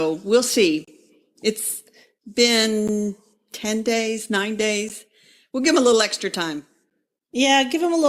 we'll see. It's been 10 days, nine days. We'll give them a little extra time. Yeah, give them a little